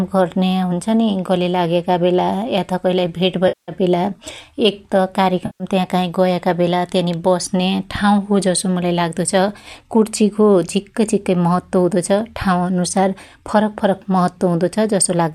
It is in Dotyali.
गर्न्या हुन्छनी गल्याइ लाग्याका बेला या त कैलाई भेट बेला एक त कार्यक्रम त्या काई गयाका बेला त्यानि बस्न्या ठाँउ हो जसो मुलाई लाग्दो छ । कुर्चिको झिक्कै झीक्कै महत्व हुदो छ ठाँउ अनुसार फरक फरक महत्व हुदो छ जसो